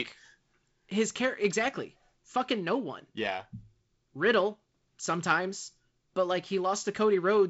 beat? His care exactly. Fucking no one. Yeah. Riddle sometimes, but like he lost to Cody Rhodes.